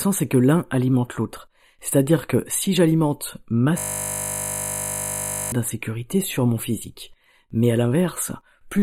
c'est que l'un alimente l'autre. C'est-à-dire que si j'alimente ma d'insécurité sur mon physique. Mais à l'inverse, plus